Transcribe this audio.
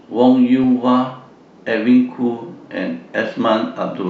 Wong Yoon Wah Edwin Koo and Azman Abdullah